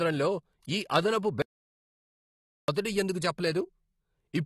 కేంద్రంలో ఈ అదనపు మొదట ఎందుకు చెప్పలేదు?